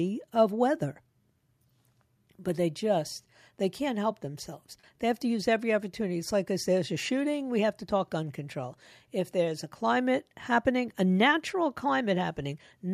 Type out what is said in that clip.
of weather, but they just they can't help themselves. They have to use every opportunity. It's like if there's a shooting, we have to talk gun control. If there's a climate happening, a natural climate happening,